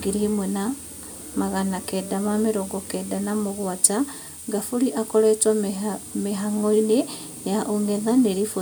ngiri ímwe na magana kenda ma mĩrongo kenda na mũgwanja, Ngaburi akoretwo mĩhang'oinĩ ya ung'ethanĩri